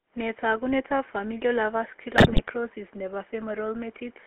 Nee taakunetaab familial avascular necrosis neebo femoral metit.